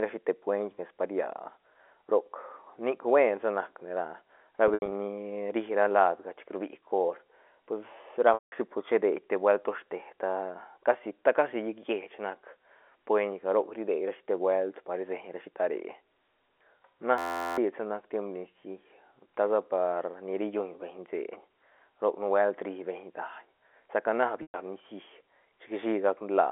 rashi te puent nes pa ria roc nic buensa nac nera ra beiñ ni rira ladga chic rbi cor pues raprashi por chidei te buelt doshte ta casi casi llich lleich nac puentga roc ri dei rashi te buelt par rseñrashi ta re na godidsa nac timep nicií ta sa par ni rilluñbeñ seiñ roc nubuelt ribeñ daiñ saca na biad nicií chic shí gac laa